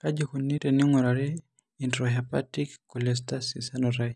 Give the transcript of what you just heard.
Kaji eikoni teneing'urari e intrahepatic cholestasis enutai?